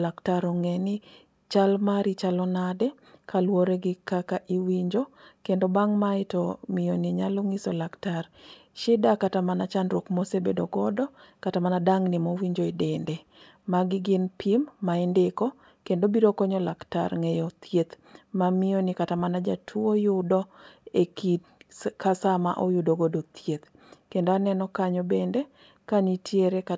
laktar ong'eni chal mari chalo nadi kaluwore gi kaka iwinjo kendo bang' mae to miyoni nyalo nyiso laktar shida kata mana chandruok ma osebedo godo kata mana dang ni ma en go edel. Magi gin pim ma indiko kendo biro konyo laktar ng'eyo thieth ma miyoni kata mana jatuo yudo ekit kata sama oyudo godo thieth. Kendo aneno kanyo bende kanitiere kata